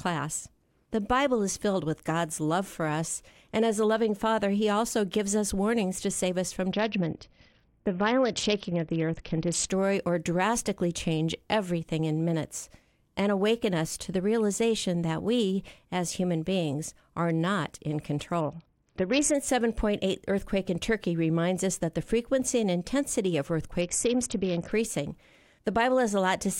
class. The Bible is filled with God's love for us, and as a loving Father, He also gives us warnings to save us from judgment. The violent shaking of the earth can destroy or drastically change everything in minutes and awaken us to the realization that we, as human beings, are not in control. The recent 7.8 earthquake in Turkey reminds us that the frequency and intensity of earthquakes seems to be increasing. The Bible has a lot to